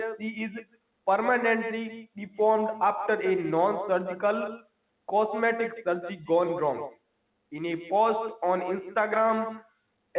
she is permanently deformed after a non-surgical cosmetic surgery gone wrong. In a post on Instagram,